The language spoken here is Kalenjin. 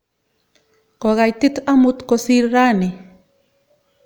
Kokaitit amut kosir raini.